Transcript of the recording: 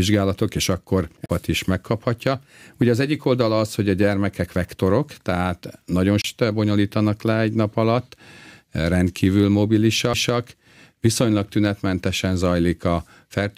vizsgálatok, és akkor ez csapat is megkaphatja. Ugye az egyik oldal az, hogy a gyermekek vektorok, tehát nagyon találkozást bonyolítanak le egy nap alatt, rendkívül mobilisak, viszonylag tünetmentesen zajlik a